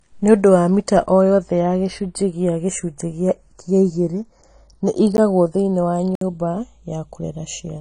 Nĩ ũndũ wa mita o yothe ya gĩcunjĩ gĩa gĩcunjĩ gĩa igĩrĩ, nĩ ĩigagwo thĩinĩ wa nyũmba ya kũrera ciana.